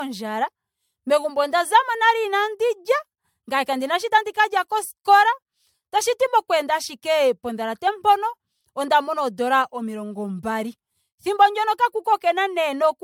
nondjala. megumbo onda zamo nale inaandi lya. ngame kandina shoka tandi ka lya koskola. Tashiti moku enda ashike podhalate mpono onda mona oodola omilongo mbali. Ethimbo ndyono nokuli okakuki okena